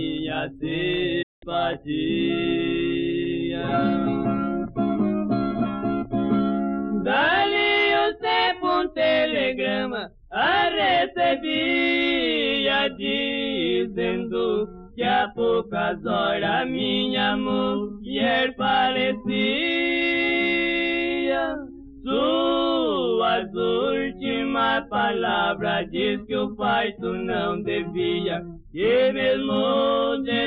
minha simpatia. telegrama a recebia dizendo que há poucas horas minha mulher falecia. Suas últimas palavras diz que o pai tu não devia. E mesmo